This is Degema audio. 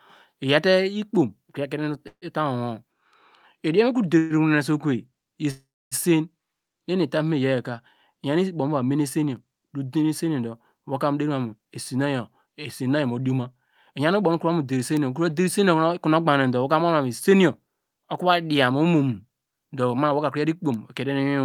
iyorte ikpom kiete utam wowo idiom ukro der wenese okove isen nu eni etave mue ya yor ka iyan ubow ubow mu va mene ise yor mu dioma ovon okuovo ova der esen yor woka mu mu mun ma ma woka ukro yaw te ikpom okiete iwin